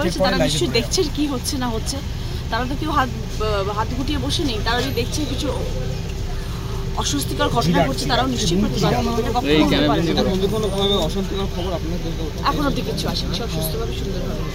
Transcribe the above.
রয়েছে তারা নিশ্চয়ই দেখছে কি হচ্ছে না হচ্ছে তারা তো কেউ হাত হাত গুটিয়ে বসে নেই তারা যদি দেখছে কিছু অস্বস্তিকর ঘটনা ঘটছে তারাও নিশ্চয়ই প্রতিবাদ এখন অব্দি কিছু আসেনি সব সুস্থভাবে সুন্দরভাবে